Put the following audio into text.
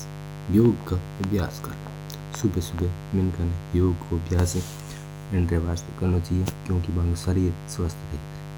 योगभ्यास करनो मिंका री वास्ता घणू हकरी चिज्ज होया करा है।